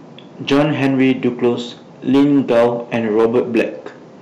John Henry Duclos Lin Gao and Robert Black